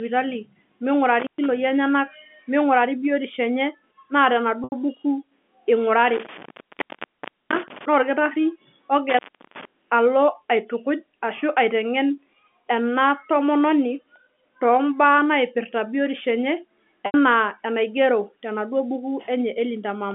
sipitali ,mingurari nkiloi enyenak , mingurari biotisho enye naa tenaduo buku ingurari naa orkitari ogira alo aitukuj ashu aitekengen enatomononi tombaa naipirta biotisho enye enaa enaigero tenaduo buku enye elinda mama.